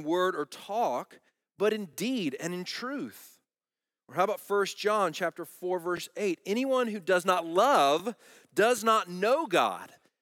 word or talk, but in deed and in truth. Or how about 1 John chapter 4 verse 8, anyone who does not love does not know God,